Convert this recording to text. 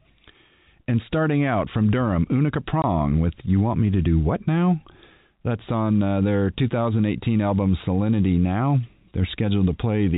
And starting out from Durham, Unica Prong with You Want Me to Do What Now? That's on uh, their 2018 album Salinity Now. They're scheduled to play the